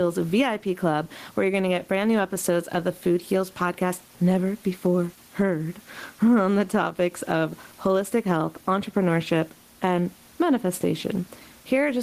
VIP Club, where you're going to get brand new episodes of the Food Heals podcast never before heard on the topics of holistic health, entrepreneurship, and manifestation. Here are just